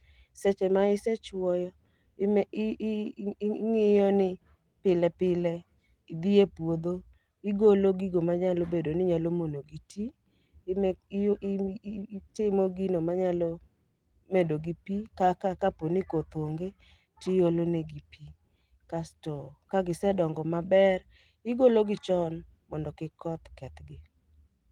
Seche ma isechwoyo, ime i ing'iyo ni pile pile idhi e puodho, igolo gigo manyalo bedo ni nyalo monogi ti. Itimo gino manyalo medo gi pi, kaka kaponi koth onge tiolo negi pi. Kasto kagisedongo maber, igologi chon mondo kik koth kethgi.